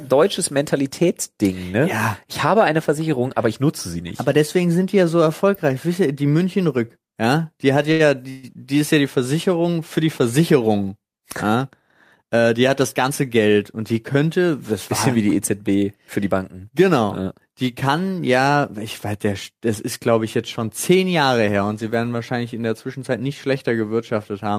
deutsches Mentalitätsding, ne? Ja. Ich habe eine Versicherung, aber ich nutze sie nicht. Aber deswegen sind die ja so erfolgreich. Wisst ihr, die München Rück, ja, die hat ja, die, die ist ja die Versicherung für die Versicherung. Ja? Äh, die hat das ganze Geld und die könnte, das bisschen wie die EZB für die Banken. Genau. Ja. Die kann ja, ich weiß, der, das ist glaube ich jetzt schon zehn Jahre her und sie werden wahrscheinlich in der Zwischenzeit nicht schlechter gewirtschaftet haben,